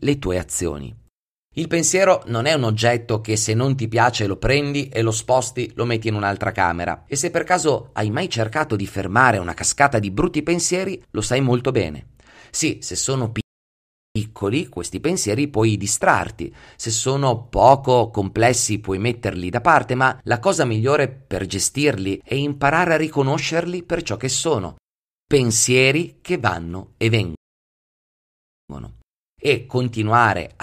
le tue azioni. Il pensiero non è un oggetto che se non ti piace lo prendi e lo sposti, lo metti in un'altra camera. E se per caso hai mai cercato di fermare una cascata di brutti pensieri, lo sai molto bene. Sì, se sono piccoli, questi pensieri puoi distrarti, se sono poco complessi puoi metterli da parte, ma la cosa migliore per gestirli è imparare a riconoscerli per ciò che sono, pensieri che vanno e vengono e continuare a